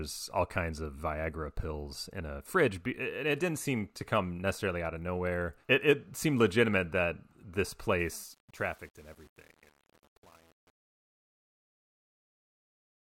there's all kinds of Viagra pills in a fridge. It, it didn't seem to come necessarily out of nowhere. It, it seemed legitimate that this place trafficked in everything and, and appliances and like stolen goods, also